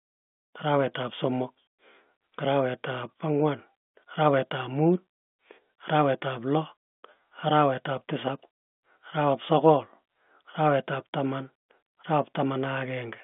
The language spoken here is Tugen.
arawet ap somok, arawet ap ang'wan, arawet ap muut, arawet ap loo, arawet ap tisap, ara'ap sogol, arawet ap taman, ara'ap taman ak aeng'e,